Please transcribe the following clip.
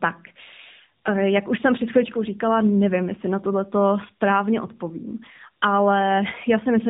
tak, e, jak už jsem před chvíličkou říkala, nevím, jestli na tohleto správně odpovím, ale já si myslím,